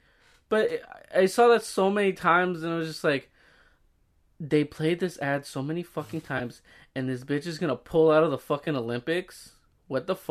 But I saw that so many times, and I was just like, they played this ad so many fucking times, and this bitch is gonna pull out of the fucking Olympics. What the